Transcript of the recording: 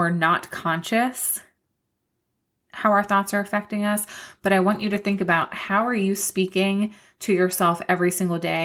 we're not conscious how our thoughts are affecting us, but I want you to think about how are you speaking to yourself every single day?